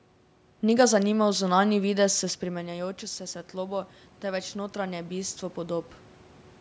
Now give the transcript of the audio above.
Ni ga zanimal zunanji videz s spreminjajočo se svetlobo, temveč notranje bistvo podob.